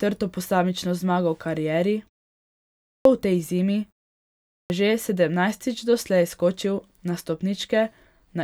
četrto posamično zmago v karieri, v tej zimi, že sedemnajstič doslej skočil na stopničke